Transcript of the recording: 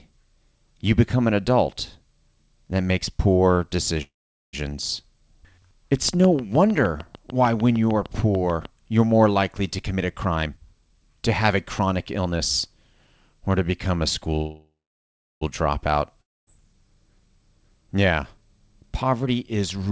you become an adult that makes poor decisions. It's no wonder why, when you are poor, you're more likely to commit a crime, to have a chronic illness, or to become a school dropout. Yeah, poverty is